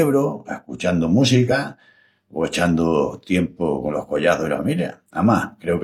libru, ascuchandu música o echandu tiempu colos collaçus i familia. Amás, creu